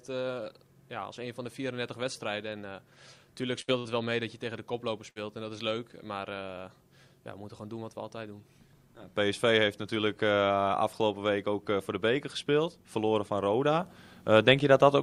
ja, als een van de 34 wedstrijden. En natuurlijk speelt het wel mee dat je tegen de koploper speelt en dat is leuk, maar ja, we moeten gewoon doen wat we altijd doen. Nou, PSV heeft natuurlijk eh, afgelopen week ook eh, voor de beker gespeeld. Verloren van Roda. Eh, denk je dat dat ook